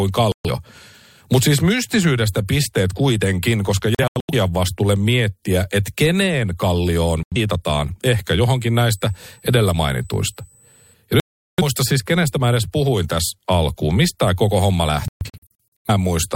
kuin kallio. Mutta siis mystisyydestä pisteet kuitenkin, koska jää lukijan vastuulle miettiä, että keneen kallioon viitataan, ehkä johonkin näistä edellä mainituista. Ja nyt muista siis, kenestä mä edes puhuin tässä alkuun. Mistä koko homma lähti? Mä en muista